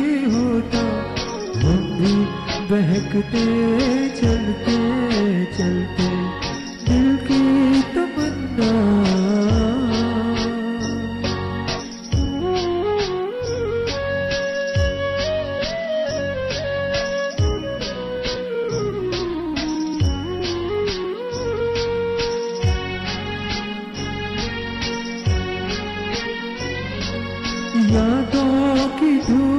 होता हम भी बहकते चलते चलते दिल की की